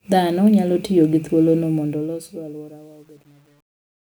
Dhano nyalo tiyo gi thuolono mondo olosgo alworawa obed maber.